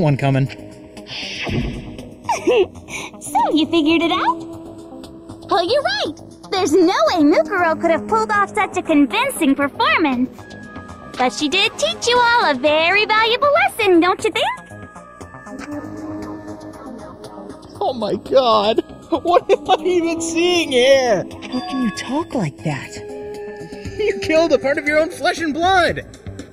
one coming. so you figured it out? Well, you're right! There's no way Mukuro could have pulled off such a convincing performance. But she did teach you all a very valuable lesson, don't you think? Oh my god! What am I even seeing here? How can you talk like that? you killed a part of your own flesh and blood!